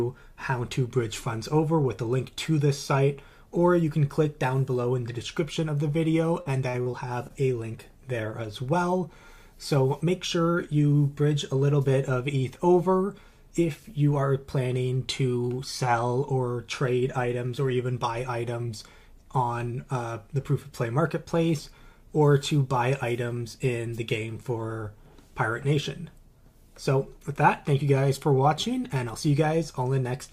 how to bridge funds over with a link to this site or you can click down below in the description of the video and I will have a link there as well. So make sure you bridge a little bit of ETH over if you are planning to sell or trade items or even buy items on uh, the Proof of Play marketplace or to buy items in the game for Pirate Nation. So with that, thank you guys for watching, and I'll see you guys on the next